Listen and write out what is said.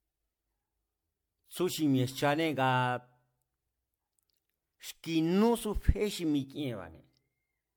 tsú xi mi̱e̱jchanée̱ ngaa xki̱ núsu fe xi mikienba̱ne̱